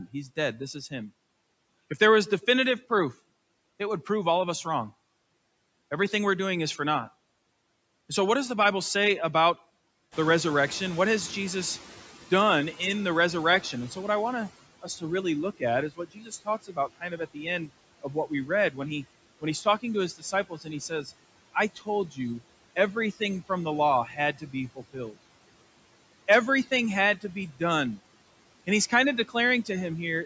He's dead. This is him. If there was definitive proof, it would prove all of us wrong. Everything we're doing is for naught. So, what does the Bible say about the resurrection? What has Jesus done in the resurrection? And so, what I want us to really look at is what Jesus talks about kind of at the end of what we read when he when he's talking to his disciples and he says, I told you everything from the law had to be fulfilled, everything had to be done. And he's kind of declaring to him here,